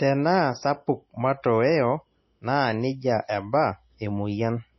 Tenaa sapuk matoeo, naa nejia eba emoyian.